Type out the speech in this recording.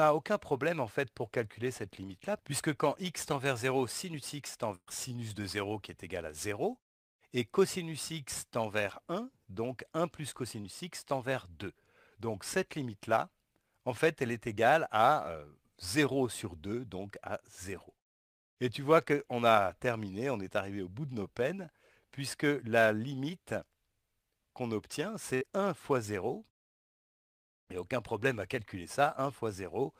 n'a aucun problème fait pour calculer cette limite-là, puisque quand x tend vers 0, sinus x tend vers sinus de 0 qui est égal à 0, et cosinus x tend vers 1, donc 1 plus cosinus x tend vers 2. Donc cette limite-là, en fait, elle est égale à 0 euh, sur 2, donc à 0. Et tu vois qu'on a terminé, on est arrivé au bout de nos peines, puisque la limite qu'on obtient, c'est 1 fois 0, il n'y a aucun problème à calculer ça. 1 fois 0,